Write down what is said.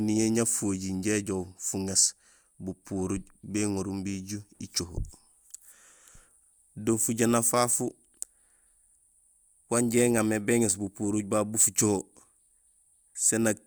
ñoniyee ñafojiir injé joow fuŋéés bupuruj béŋorul imbi icoho. Do fujééna fafu wanja iŋa mé béŋéés bupuruj babu bu fucoho sén nak